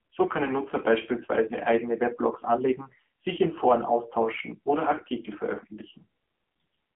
So können Nutzer beispielsweise eigene Weblogs anlegen, sich in Foren austauschen oder Artikel veröffentlichen.